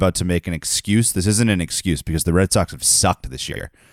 about to make an excuse. This isn't an excuse because the Red Sox have sucked this year